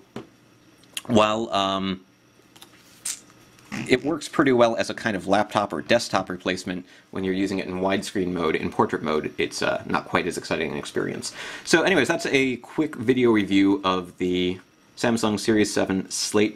while um, it works pretty well as a kind of laptop or desktop replacement when you're using it in widescreen mode. In portrait mode, it's uh, not quite as exciting an experience. So anyways, that's a quick video review of the Samsung Series 7 Slate